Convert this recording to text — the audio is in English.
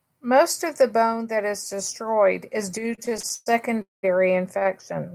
Most of the bone that is destroyed is due to secondary infections.